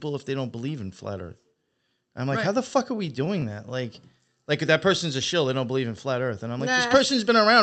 if they don't believe in flat Earth. I'm like, right. how the fuck are we doing that? Like, like that person's a shill. They don't believe in flat Earth, and I'm like, nah. this person's been around